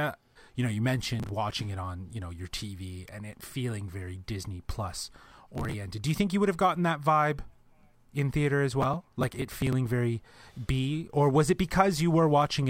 you know, you mentioned watching it on, you know, your TV and it feeling very Disney Plus oriented. Do you think you would have gotten that vibe in theater as well? Like it feeling very B or was it because you were watching